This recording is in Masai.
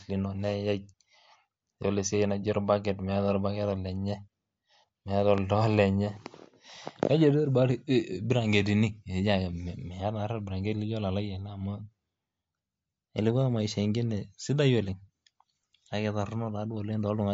lino neyae idol esiai naijio orbaket meeta orbaket olenye meeta oltoo olenye nejia irba irbiranketini eijo ake meeta naarri orbiranketi lijio olalai ele amu ilikua maisha ingine sidai oleng kake itorrono taa duo oleng toltung'anak